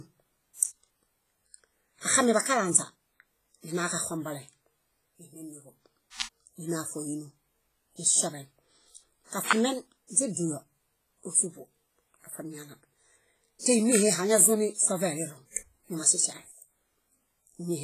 kaxamiḃakalanźa, ninaġaxombole níɭeniġo, nina fóinum niŝaḃen. Kaṗimen źiduyo, ózuḃo, afoniñana. Téimiehe ihaŋezuni sovelirõ, nimaŝiŝaen, ímiehe